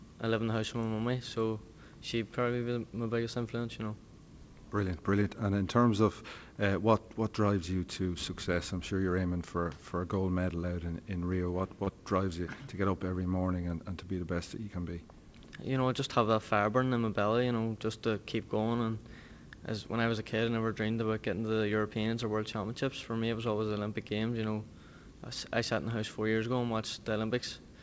I live in the house with my mummy, so she probably be my biggest influence. You know. Brilliant, brilliant. And in terms of uh, what what drives you to success, I'm sure you're aiming for, for a gold medal out in, in Rio. What what drives you to get up every morning and, and to be the best that you can be? you know, I just have that fire burning in my belly, you know, just to keep going. And as when I was a kid, I never dreamed about getting to the Europeans or World Championships. For me, it was always the Olympic Games. You know, I, I sat in the house four years ago and watched the Olympics